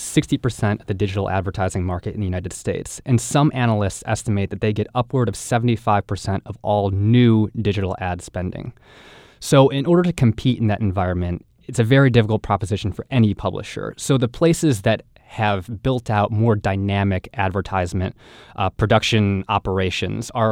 60% of the digital advertising market in the United States, and some analysts estimate that they get upward of 75% of all new digital ad spending. So, in order to compete in that environment, it's a very difficult proposition for any publisher. So, the places that have built out more dynamic advertisement uh, production operations are,